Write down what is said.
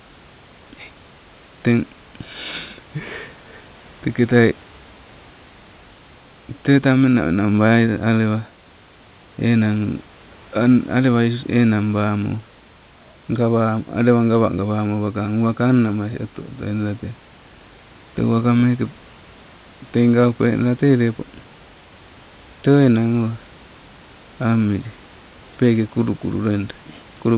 Teng teketai, te tang menamena bambai aii alewa enang angna alewa enang bamo, gawa alewa gagawa wakang uwaka meeke tei gaupenala te lepo. Teo enang oh amili, peeke kulu kulu loida, kulu